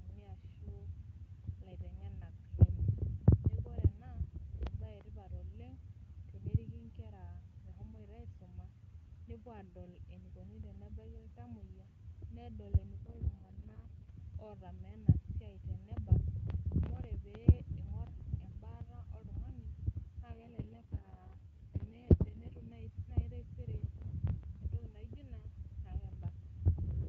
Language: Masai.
ashu ilaitengenak lenye. neekh ore ena ebae etipat oleng. teneriki nkera meshomoito aisuma. nepuo aadol enikoni tenebaki iltamoyia. nedol Niko iltunganak otamol ena siai tenebaki, amu ore pee ing'or ebaata oltungani naa kelelek aa tenetum naaji taisere entoki naijo Ina naa kebak.